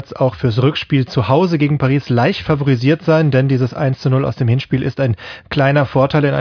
jetzt auch fürs Rückspiel zu Hause gegen Paris leicht favorisiert sein, denn dieses 1 zu 0 0 aus dem Hinspiel ist ein kleiner Vorteil in